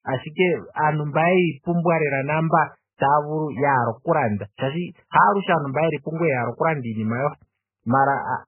ashike aantu mba yeli pumbwa lela hayo taa landa shaashi haalushe aantu mba yeli pungweye taya vulu okulanda iinima yohe, maala